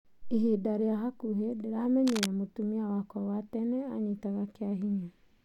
ĩbida rïa bakubĩ ndĩramenyire mũtumia wakwa wa tene anyitaga kiahinya